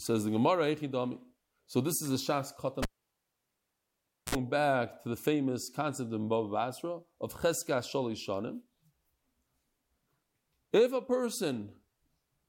Says the Gemara, Echidami. So this is a Shas Katan going back to the famous concept in Baba Basra of Cheska Shali If a person